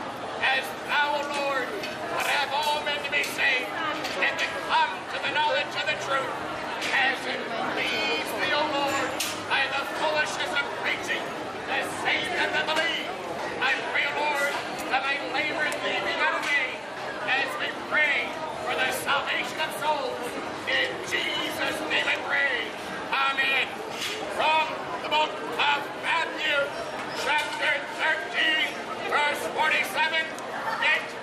as thou, O Lord, would have all men to be saved and to come to the knowledge of the truth, as it pleased thee, O Lord, by the foolishness of preaching, the saved and the believe. I pray, O Lord, that I labor in leaving me? as we pray for the salvation of souls. In Jesus' name I pray. Amen. From the book of Matthew, chapter